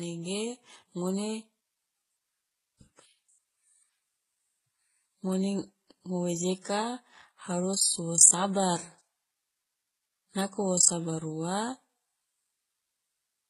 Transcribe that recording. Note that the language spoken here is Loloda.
manege ngone ngone ngo wejeka harus wo sabar, nako wo sabar ua